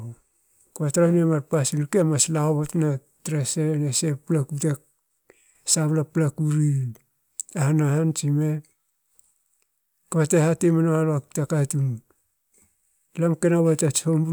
Ko trengi mar pasin rke mas la hobotna tre se ne se paplaku sabla paplaku ri ahana han tsime. kba te hatie menualu ta katun. lam kena wa tats hombru